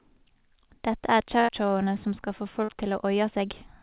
Dette er chow-chowane som skal få folk til å oia seg.